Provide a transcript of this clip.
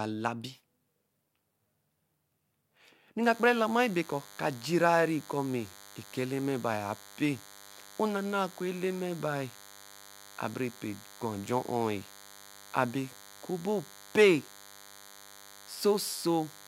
labi. Ni ga kpara elamai bɛ kɔ ka jiriari kɔ mɛ ɛka Eleme bai apɛ. Onana oku Eleme bai abere pẹ gwã ajor o-oe. Abe kobo pɛ. Soso,